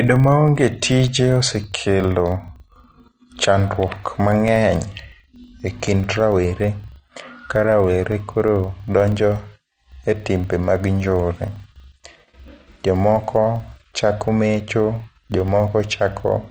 Bedo maonge tije osekelo chandruok mangény e kind rawere. Ka rawere koro donjo e timbe mag njore. Jomoko chako mecho, jomoko chako